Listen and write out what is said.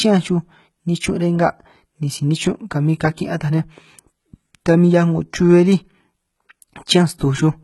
chi'ñanj xuj nichun' renga' ni si nichun' kamin kakin' ataj nej, ta min 'hiaj 'ngo chube lí chi'ñanj stuj xuj